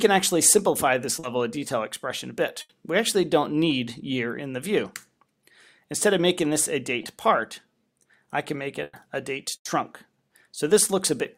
can actually simplify this level of detail expression a bit. We actually don't need year in the view. Instead of making this a date part, I can make it a date trunk. So this looks a bit